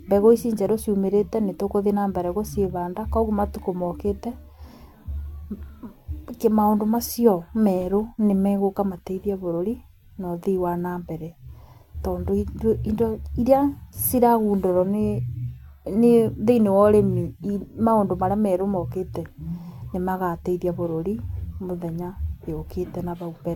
Mbegũ ici njerũ ciumĩrite nĩ tũgũthi na mbere gũcibanda. koguo matukũ mokĩte maũndũ macio merũ nĩ megũka mateithie bũrũri na ũthii wa na mbere. Tondũ indo iria ciragundũrwo nĩ thĩinĩ wa ũrĩmi maũndũ marĩa merũ mokĩte, nĩ magateithia bũrũri mĩthenya yũkĩte nabau mbere.